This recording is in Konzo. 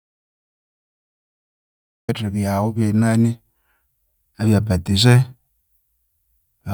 ebithi byawu bye nani bye patize